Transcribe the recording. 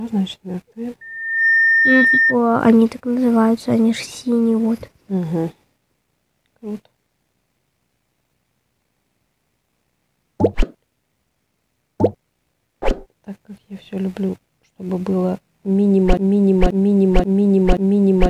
значит мертвые? Ну, типа, они так называются, они же синие, вот. Угу. Круто. Так как я все люблю, чтобы было минималистично,